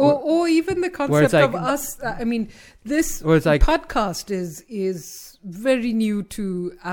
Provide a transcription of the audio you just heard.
or, or even the concept like, of us. Uh, I mean, this like, podcast is is very new to